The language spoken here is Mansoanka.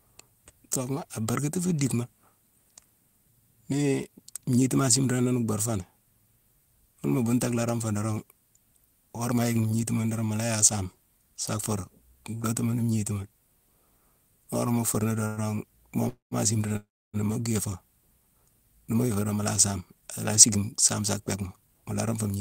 Tohkma, a barkiti fu dickma. Nii ngnitima asimra ni bheur fo ni, mune mu bunta laran fo dorong, worama a yick ni ngniti mune dorong, mu yick asaame saa fur, dhootu mune ngniti mune. Worama mu fur ni dorong, mooma asimra ni, mu gwii fo, ni mu wiifo, mu la yick asaame. a la siikime saame sa bheckmo. Mu laran fo